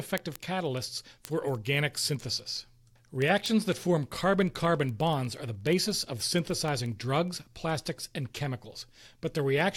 effective catalysts for organic synthesis. Reactions that form carbon carbon bonds are the basis of synthesizing drugs, plastics, and chemicals, but the reaction